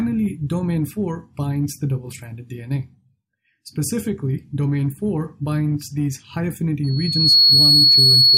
finally, domain 4 binds the double-stranded DNA. Specifically, domain 4 binds these high-affinity regions 1, 2, and